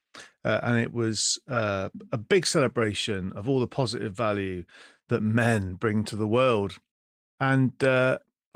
Uh, and it was uh, a big celebration of all the positive value that men bring to the world. And uh,